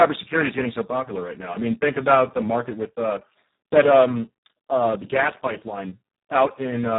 cybersecurity is getting so popular right now. I mean, think about the market with uh, that um, uh, the gas pipeline out in uh,